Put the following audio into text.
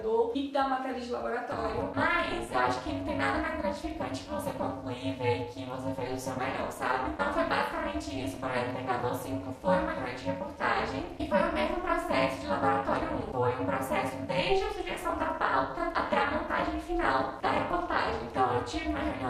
integrador e da matéria de laboratório, mas eu acho que não tem nada mais gratificante que você concluir e ver que você fez o seu melhor, sabe? Então foi basicamente isso, o projeto integrador 5 foi uma grande reportagem e foi o mesmo processo de laboratório 1. Foi um processo desde a sugestão da pauta até a montagem final da reportagem. Então eu tive uma reunião